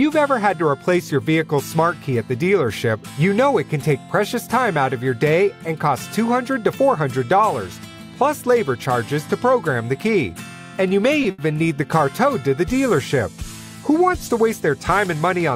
you've ever had to replace your vehicle's smart key at the dealership, you know it can take precious time out of your day and cost $200 to $400, plus labor charges to program the key. And you may even need the car towed to the dealership. Who wants to waste their time and money on